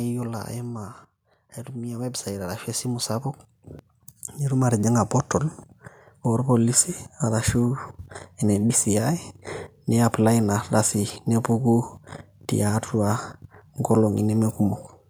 yiolo aima, aitumia website ashu esimu sapuk, nitum atijing'a portal orpolisi, arashu ene DCI, ni apply inardasi, nepuku tiatua inkolong'i nemekumok.